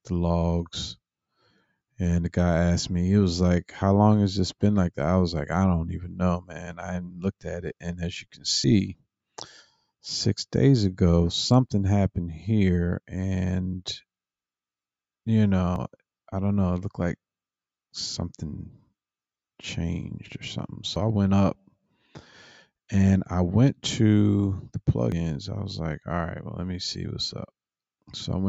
the logs and the guy asked me, he was like, How long has this been like that? I was like, I don't even know, man. I looked at it. And as you can see, six days ago, something happened here. And, you know, I don't know. It looked like something changed or something. So I went up and I went to the plugins. I was like, All right, well, let me see what's up. So I went